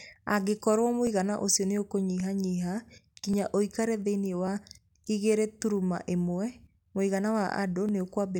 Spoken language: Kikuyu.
Angĩkorũo mũigana ũcio nĩ ũkũnyihanyiha nginya ũikare thĩiniĩ wa 2.1, mũigana wa andũ nĩ ũkũambĩrĩria